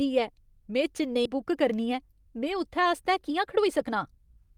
ऐ। में चेन्नई बुक करनी ऐ, में उत्थै आस्तै कि'यां खड़ोई सकनां?